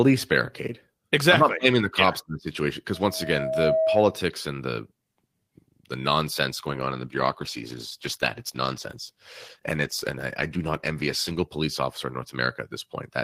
police barricade. Exactly. I'm not blaming the cops yeah. in the situation because once again, the politics and the the nonsense going on in the bureaucracies is just that it's nonsense and it's and i, I do not envy a single police officer in north america at this point that